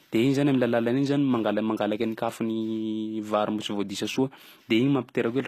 de igny zany, amin'ny alalan'igny zany mangala- mangalaky ny kafin'ny vary mbô tsy voadisa soa de igny mampiteraky hoe